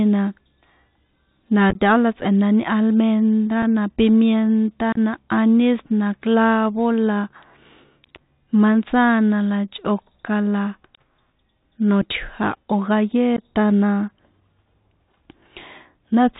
ntaho tsꞌe̱nani almedra na pimientana aníz na clavo la manzana la chꞌokan la noṭja̱ o̱ galleta na ndá